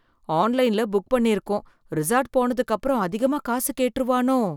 ஆன்லைன்ல புக் பண்ணி இருக்கோம், ரிசார்ட் போனதுக்கப்புறம் அதிகமா காசு கேட்டுருவானோ.